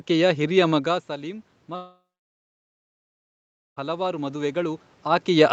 ಆಕೆಯ ಹಿರಿಯ ಮಗ ಸಲೀಂ ಹಲವಾರು ಮದುವೆಗಳು ಆಕೆಯ